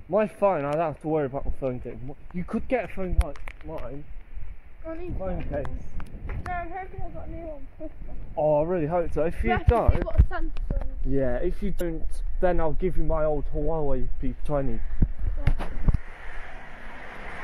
My phone, I don't have to worry about my phone getting. You could get a phone like mine. I need phone case. No, I'm hoping I got a new one. oh, I really hope so. If you, don't, yeah. If you don't, then I'll give you my old Huawei P20. Yeah.